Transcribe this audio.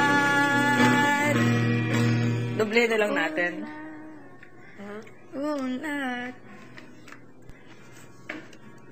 uunlad. Doble na lang natin. Uunlad.